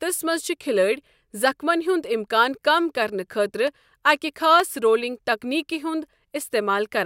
حالتس منٛز چھُ کھلٲڑۍ زخمَن ہنٛد امکان کم کرنہٕ خٲطرٕ أکہِ خاص رولنگ تکنیکہِ ہُنٛد استعمال